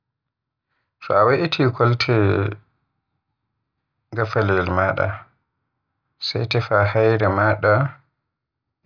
So a weeiti kolte gafaleyel maada sai tefa hayre maada